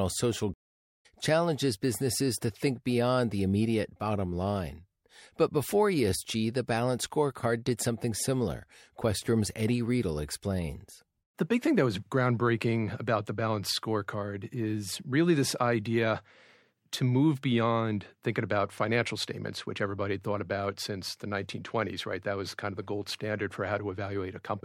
social challenges businesses to think beyond the immediate bottom line. But before ESG, the Balance Scorecard did something similar, Questrom's Eddie Riedl explains. The big thing that was groundbreaking about the Balance Scorecard is really this idea to move beyond thinking about financial statements, which everybody had thought about since the 1920s, right? That was kind of the gold standard for how to evaluate a company